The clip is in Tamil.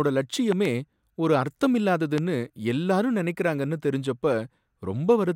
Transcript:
லட்சியமே ஒரு அர்த்தமில்லாததுனு எல்லாரும் நினைக்கிறாங்கன்னு தெரிஞ்சப்ப ரொம்ப